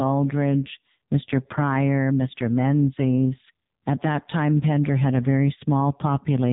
Aldridge, Mr. Pryor, Mr. Menzies. At that time, Pender had a very small population.